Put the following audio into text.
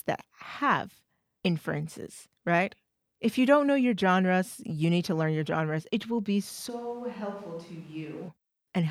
that have inferences, right? If you don't know your genres, you need to learn your genres. It will be so helpful to you and